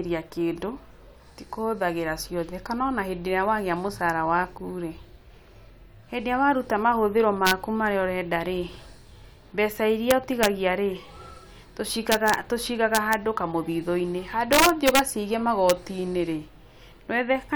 kĩndũ tĩ kũhũthagĩra ciothe, kana ona hĩndĩ ĩríĩ wagĩa mũcara waku rĩ hĩndĩ ĩrĩa waruta mahũthĩro maku marĩa ũrenda rĩ mbeca irĩa ũtigagĩa rĩ tũcigaga handũ kamũthithũ-inĩ, handũ ũthiĩ ũgacige magoti-inĩ rĩ ndwethe